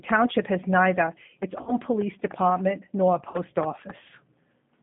township has neither its police department nor a post office.